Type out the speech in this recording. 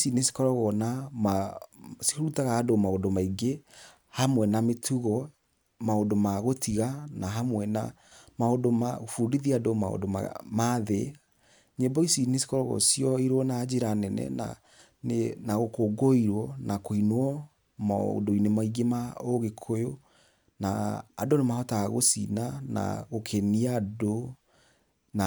ici nĩ cikoragwo na , cirutaga andũ maũndũ maingĩ , hamwe na mĩtugo, maũndũ magũtiga na hamwe na maũndũ magũbundithia andũ maũndũ ma thĩ, nyĩmbo ici nĩ cikoragwo cioerwo na njĩra nene na gũkũngũvrwo na kuinwo maũndũ-inĩ maingĩ ma ũgĩkũyũ na andũ nĩ mahotaga , gũcina na gũkenia andũ na